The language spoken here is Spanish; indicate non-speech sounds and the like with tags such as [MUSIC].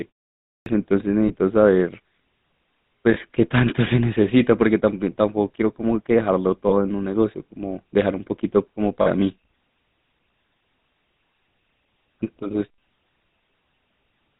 Pues entonces necesito saber, pues, qué tanto [LAUGHS] se necesita, porque tampoco, tampoco quiero como que dejarlo todo en un negocio, como dejar un poquito como para mí. Entonces,